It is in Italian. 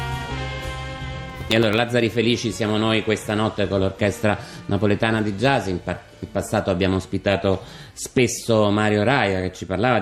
E allora Lazzari Felici siamo noi questa notte con l'orchestra napoletana di jazz, in, par- in passato abbiamo ospitato spesso Mario Raia che ci parlava